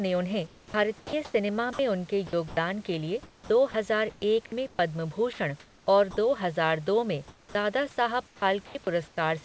ने उन्हें भारतीय सिनेमा में उनके योगदान के लिए दो हजार एक में पद्म भूषण और दो हजार दो में दादा साहब फाल्के पुरस्कार